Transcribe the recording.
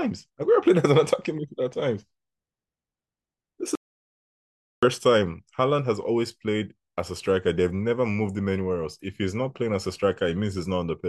times. Aguero played as an attacking midfielder at times. This first time. Haaland has always played as a striker. They've never moved him anywhere else. If he's not playing as a striker, it means he's not on the